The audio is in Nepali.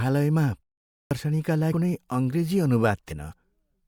सङ्ग्रहालयमा प्रदर्शनीका लागि कुनै अङ्ग्रेजी अनुवाद थिएन,